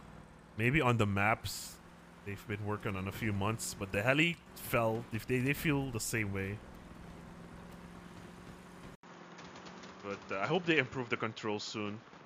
Maybe on the maps, they've been working on a few months, but the heli fell. If they, they feel the same way. but uh, I hope they improve the controls soon.